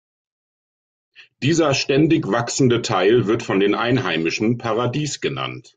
Dieser ständig wachsende Teil wird von den Einheimischen „Paradies“ genannt.